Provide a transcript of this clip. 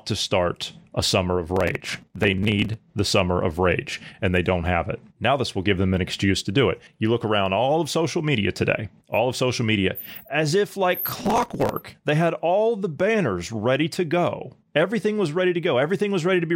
to start a summer of rage. They need the summer of rage, and they don't have it. Now, this will give them an excuse to do it. You look around all of social media today, all of social media, as if like clockwork, they had all the banners ready to go. Everything was ready to go, everything was ready to be